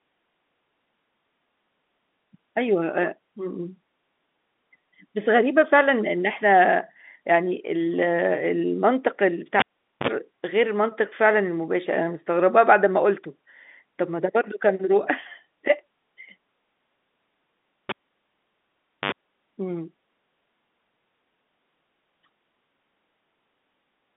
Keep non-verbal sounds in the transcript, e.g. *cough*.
ايوه آه، م- م. بس غريبة فعلا ان احنا يعني ال- المنطق ال- بتاع القطر غير منطق فعلا المباشر انا مستغربة بعد ما قلته طب ما ده برضو كان رؤى *laughs* مم.